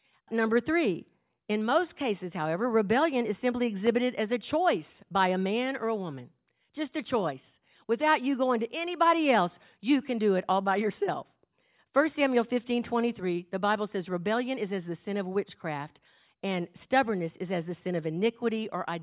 Number three, in most cases, however, rebellion is simply exhibited as a choice by a man or a woman, just a choice. Without you going to anybody else, you can do it all by yourself. 1 Samuel 15 23, the Bible says, Rebellion is as the sin of witchcraft, and stubbornness is as the sin of iniquity or